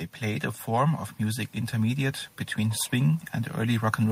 They played a form of music intermediate between swing and early rock and